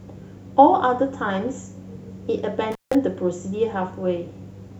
all other times it abandon the procedure halfway